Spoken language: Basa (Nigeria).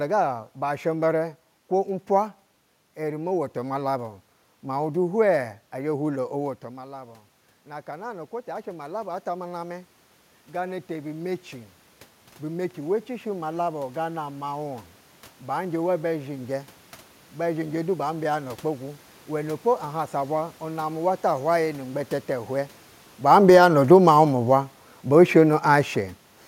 ga ba ashɛmbɛrɛ kwo unyiwa yeri mo wito malabu nsiauŋ hwɛ ɛzhɛhwulo owoto mala bu naba nɛɛnɛ kwo malabuta mu namɛ ganate bi meci, bimeci weci shi malabu ga miauŋ-o banjo wa bɛ zhinjɛ bɛ zhinjɛ du ba mbiana ukpogu uwɛnɛ po ahawa bwa namɛ wa ta hwayɛ ni ngbɛtɛtɛ ihwɛ ba mbiana du miaun mu bwa, boshono aŋ eshe